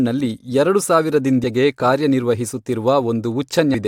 ಎರಡು ಸಾವಿರದಿಂದೀಚೆಗೆ ಕಾರ್ಯನಿರ್ವಹಿಸುತ್ತಿರುವ ಒಂದು ಉಚ್ಛ